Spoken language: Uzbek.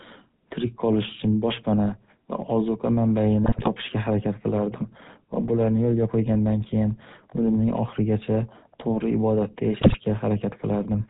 tirik qolish uchun boshpana va ozuqa manbaiini topishga harakat qilardim. Va bularni yo’lga qo’ygandan keyin umrimning oxirigacha to’g’ri ibodatda yashashga harakat qilardim.